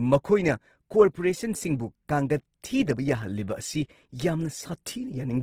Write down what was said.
ꯃꯈꯣꯏꯅ ꯀꯣꯔꯄꯣꯔꯦꯁꯟꯁꯤꯡꯕꯨ ꯀꯥꯡꯒꯠ ꯊꯤꯗꯕ ꯌꯥꯍꯜꯂꯤꯕ ꯑꯁꯤ ꯌꯥꯝꯅ ꯁꯥꯊꯤꯅ ꯌꯥꯅꯤꯡꯗꯦ